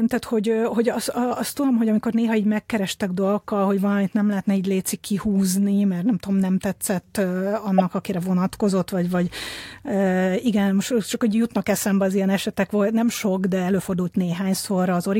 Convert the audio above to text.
tehát hogy, hogy azt, azt tudom, hogy amikor néha így megkerestek dolgokkal, hogy valamit nem lehetne így léci kihúzni, mert nem tudom, nem tetszett annak, akire vonatkozott, vagy, vagy hogy igen, most csak hogy jutnak eszembe az ilyen esetek, volt nem sok, de előfordult néhányszor az